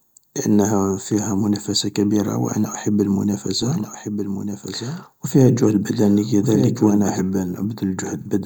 لأنها فيها منافسة كبيرة وانا أحب المنافسة وفيها جهد بدني كذلك و انا احب ان ابذل جهد